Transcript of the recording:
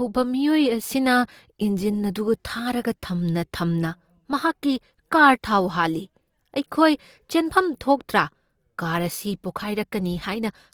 ꯊꯧꯕ ꯃꯤꯑꯣꯏ ꯑꯁꯤꯅ ꯏꯟꯖꯤꯟ ꯑꯗꯨ ꯊꯥꯔꯒ ꯊꯝꯅ ꯊꯝꯅ ꯃꯍꯥꯛꯀꯤ ꯀꯥꯔ ꯊꯥꯎ ꯍꯥꯜꯂꯤ꯫ ꯑꯩꯈꯣꯏ ꯆꯦꯟꯐꯝ ꯊꯣꯛꯇ꯭ꯔꯥ? ꯀꯥꯔ ꯑꯁꯤ ꯄꯣꯈꯥꯏꯔꯛꯀꯅꯤ ꯍꯥꯏꯅ